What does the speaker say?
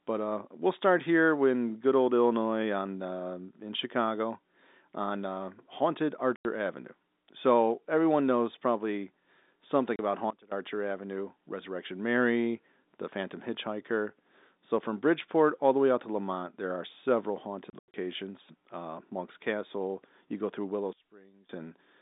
But uh, we'll start here in good old Illinois on uh, in Chicago on uh, Haunted Archer Avenue. So everyone knows probably something about Haunted Archer Avenue, Resurrection Mary, The Phantom Hitchhiker. So from Bridgeport all the way out to Lemont, there are several haunted locations. Uh, Monk's Castle. You go through Willow Springs, and